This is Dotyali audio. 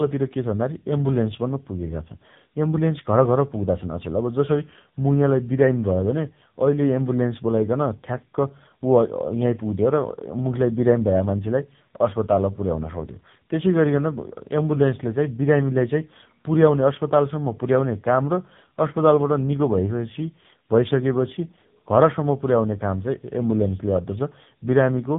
तिर के छ भन्दाखेरी एम्बुलेन्स पन पुगेका छन् । एम्बुलेन्स घर घर पुग्दा छन् अचेल । मु याँलाई विरामी भयो भने अइलै एम्बुलेन्स बोलाइकन ठ्याक्क ओ अँ याइ पुग्दे र मुखीलाई विरामी भया मान्छेलाई अस्पताल पुर्याउन सक्दे हो । तेसइगरिकन एम्बुलेन्सले चाइ विरामीलाई चाइ पुर्याउने अस्पतालसम्म पुयाउने काम अस्पतालबाट निको भइसकेपछि भइसकेपछि घरसम्म पुयाउने काम चाइ एम्बुलेन्सले अद्दो छ । विरामीको